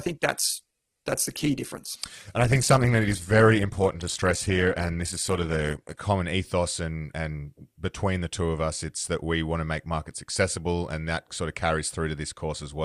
think that's that's the key difference. And I think something that it is very important to stress here, and this is sort of the common ethos and and between the two of us, it's that we want to make markets accessible, and that sort of carries through to this course as